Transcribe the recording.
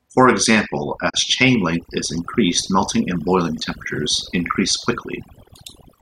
For example, as chain length is increased, melting and boiling temperatures increase quickly.